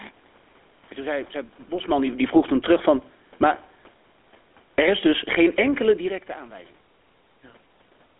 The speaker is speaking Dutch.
En toen zei, zei Bosman, die, die vroeg hem terug van, maar er is dus geen enkele directe aanwijzing. Ja.